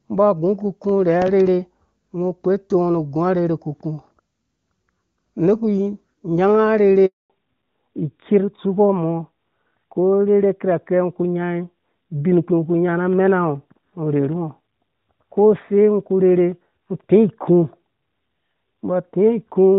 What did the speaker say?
Ugno uba ugu ukuku arherha arherhe tɔ ungo ukpe atongo nekuyi unuanga arherhe akirakɛ ungo uku unya ubinkpi. ungo uku unya na amenango urherhungo kose ungo uku urherhe ut iku ungo uba uti iku